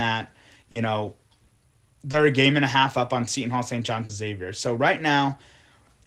that, you know, they're a game and a half up on Seton Hall St. John's Xavier. So right now,